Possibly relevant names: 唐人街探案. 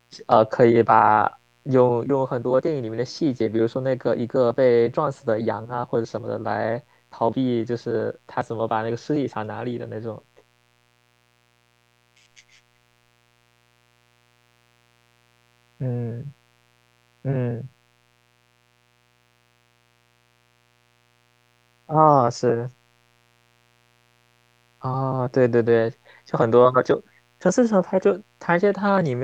呃可以把用用很多电影里面的细节，比如说那个一个被撞死的羊啊或者什么的来逃避，就是他怎么把那个尸体藏哪里的那种。嗯嗯，啊、是。啊、对对对，就很多就就至少它就唐人街探案里面